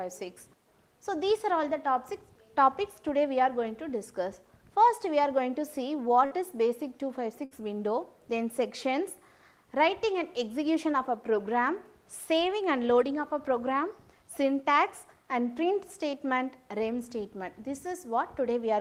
256. So these are all the topics. topics today we are going to discuss. First we are going to see what is basic 256 window, then sections, writing and execution of a program, saving and loading of a program, syntax and print statement, rem statement. This is what today we are